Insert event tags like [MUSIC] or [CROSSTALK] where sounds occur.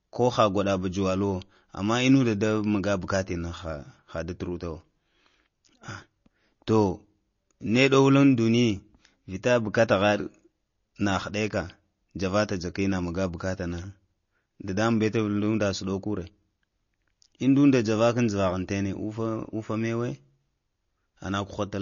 koha gwaɗa bajwalu wo ama ina nunda damaga baka tini hohā ta turuta wo [HESITATION] to nedoh lun dunigi vita bakataha na hɗeka javatajata ina bakata nā dadamunbe tavul ndasɗokure jvaka umlene, unfa ɓeye ana kuhatalunda